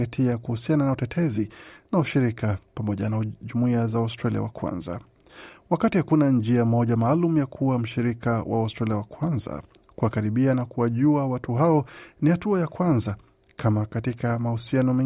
kuzingatia kuhusiana na utetezi na ushirika pamoja na jumuiya za Australia wa kwanza. Wakati hakuna njia moja maalum ya kuwa mshirika wa Australia wa kwanza, kuwakaribia na kuwajua watu hao ni hatua ya kwanza, kama katika mahusiano